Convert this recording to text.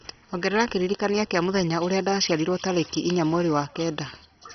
Ongerera kĩririkania kĩa mũthenya ũrĩa ndaciarirwo tarĩki inya mweri wa kenda